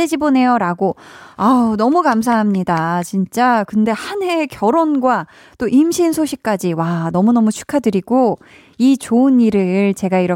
보내요라고. 아우, 너무 감사합니다. 진짜. 근데 한 해의 결혼과 또 임신 소식까지 와, 너무너무 축하드리고 이 좋은 일을 제가 이렇게